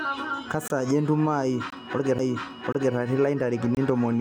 kesaaja entumo aai olkitari lai ntarikini ntomoni